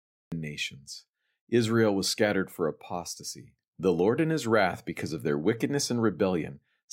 nations. Israel was scattered for apostasy. The Lord in his wrath, because of their wickedness and rebellion,